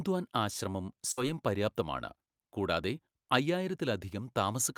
ആനന്ദ്വാൻ ആശ്രമം സ്വയംപര്യാപ്തമാണ്, കൂടാതെ അയ്യായിരത്തിലധികം